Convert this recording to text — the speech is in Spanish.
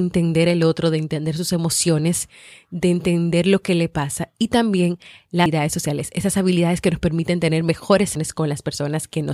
entender el otro, de entender sus emociones, de entender lo que le pasa y también las habilidades sociales, esas habilidades que nos permiten tener mejores relaciones con las personas que